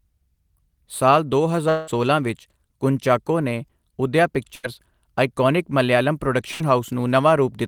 ਸਾਲ ਦੋ ਹਜ਼ਾਰ ਸੋਲਾਂ ਵਿੱਚ ਕੁੰਚਾਕੋ ਨੇ Udaya Pictures, iconic Malayalam production house ਨੂੰ ਨਵਾਂ ਰੂਪ